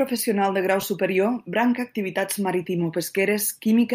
professional de grau superior, branca activitats maritimopesqueres, química,